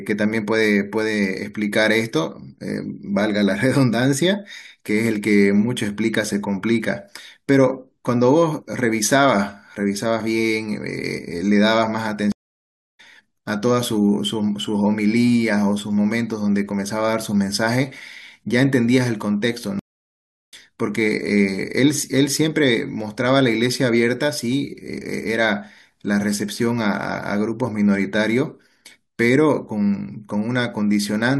que también puede, puede explicar esto, eh, valga la redundancia, que es el que mucho explica se complica. Pero cuando vos revisabas, revisabas bien, eh, le dabas más atención a todas su- su- sus homilías o sus momentos donde comenzaba a dar sus mensajes, ya entendías el contexto, Porque eh, él, él siempre mostraba la iglesia abierta, sí, eh, era la recepción a a- a grupos minoritarios pero con, con una condicionante,